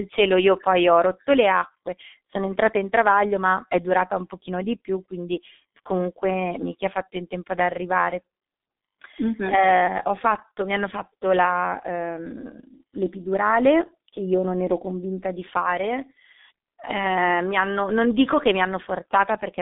al cielo io poi ho rotto le acque, sono entrata in travaglio, ma è durata un pochino di più, quindi comunque mica ha fatto in tempo ad arrivare. Mm-hmm. Eh, ho fatto, mi hanno fatto la, ehm, l'epidurale, che io non ero convinta di fare, eh, mi hanno, non dico che mi hanno forzata perché